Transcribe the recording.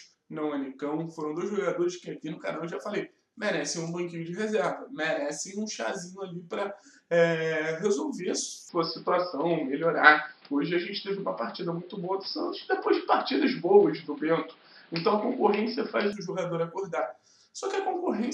não é Nicão, foram dois jogadores que aqui no canal eu já falei merece um banquinho de reserva, merece um chazinho ali para é, resolver sua situação, melhorar. Hoje a gente teve uma partida muito boa do Santos, depois de partidas boas do Bento. Então a concorrência faz o jogador acordar. Só que a concorrência